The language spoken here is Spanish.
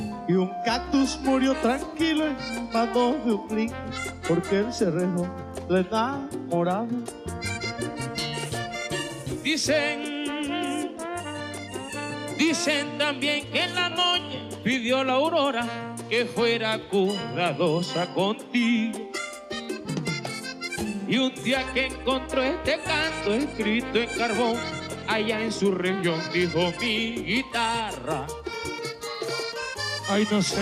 y un cactus murió tranquilo en pago de un clic porque el cerrejo le enamorado. Dicen, dicen también que en la noche pidió la aurora que fuera cuidadosa contigo. Y un día que encontró este canto escrito en carbón, allá en su región dijo mi guitarra. Ay, no sé